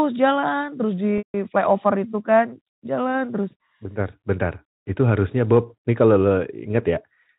jalan, terus di flyover itu kan jalan terus. Bentar, bentar. Itu harusnya Bob, nih kalau lo inget ya,